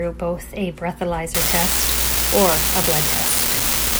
both a breathalyzer test or a blood test.